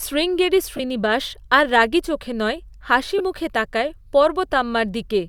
শ্রীঙ্গেরি শ্রীনিবাস আর রাগী চোখে নয়, হাসিমুখে তাকায় পর্বতাম্মার দিকে।